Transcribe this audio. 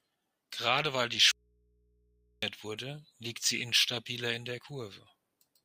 Gerade weil die verringert wurde, liegt sie instabiler in der Kurve.